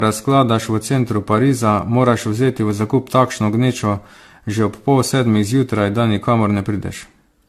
razkladaš v centru Pariza, moraš vzeti v zakup takšno gnečo že ob pol sedmih zjutraj, da nikamor ne prideš.